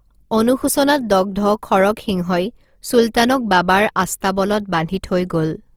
অনুশোচনাত দগ্ধ খৰগসিংহই চুলতানক বাবাৰ আস্তাবলত বান্ধি থৈ গল